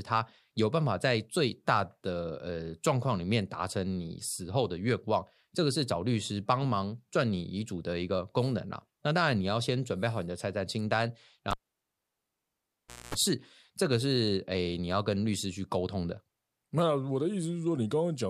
它有办法在最大的呃状况里面达成你死后的愿望。这个是找律师帮忙赚你遗嘱的一个功能啦。那当然你要先准备好你的财产清单，然事，这个是诶你要跟律师去沟通的。那我的意思是说，你刚刚讲